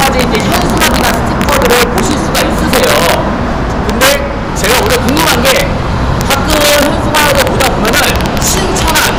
가지 이제 현수막이나 스티커들을 보실 수가 있으세요. 근데 제가 오늘 궁금한 게 가끔 현수막을 보다 보면은 신차나